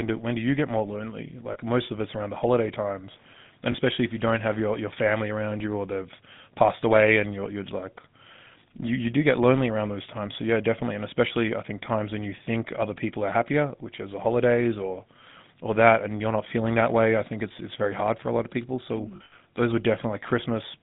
do when do you get more lonely? Like most of us around the holiday times, and especially if you don't have your, your family around you or they've passed away, and you're you're like, you you do get lonely around those times. So yeah, definitely, and especially I think times when you think other people are happier, which is the holidays or or that, and you're not feeling that way. I think it's it's very hard for a lot of people. So. Mm-hmm those were definitely Christmas,